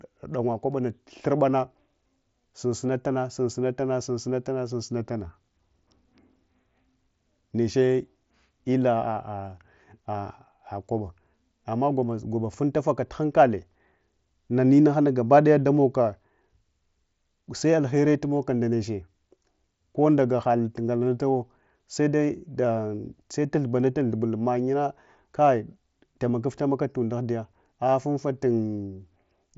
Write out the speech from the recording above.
Ɗanwa kwabana thurbuna sunsuna tana sunsuna tana neche illa kwaba amma gwaba funtafaka hankale nana inahana gabaɗaya ɗamogka se’alheriyetu mogka nɗeche konɗaga haltu ngalanatawa seɗe tultubanatun thubul manyaka tamakatuftalmakatunɗ ahɗiya ah’ funfantun